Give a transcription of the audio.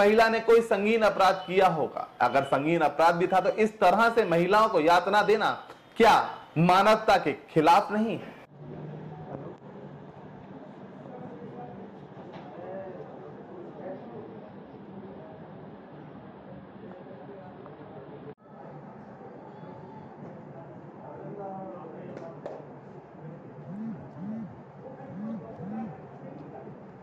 महिला ने कोई संगीन अपराध किया होगा अगर संगीन अपराध भी था तो इस तरह से महिलाओं को यातना देना क्या मानवता के खिलाफ नहीं है